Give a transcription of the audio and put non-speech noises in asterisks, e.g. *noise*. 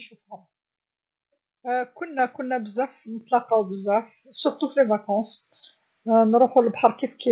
نشوفهم *hesitation* كنا كنا بزاف، نتلاقو بزاف خاصة في العطلة *hesitation* نروحو للبحر كيف كيف،